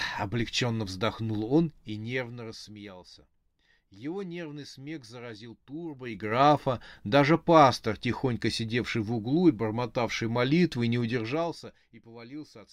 — облегченно вздохнул он и нервно рассмеялся. Его нервный смех заразил Турбо и графа, даже пастор, тихонько сидевший в углу и бормотавший молитвы, не удержался и повалился от